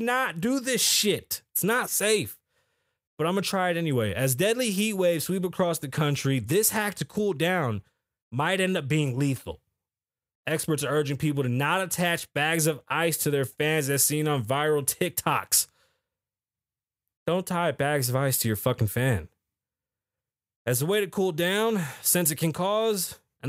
not do this shit. It's not safe. But I'm gonna try it anyway. As deadly heat waves sweep across the country, this hack to cool down might end up being lethal. Experts are urging people to not attach bags of ice to their fans as seen on viral TikToks. Don't tie bags of ice to your fucking fan. As a way to cool down, since it can cause an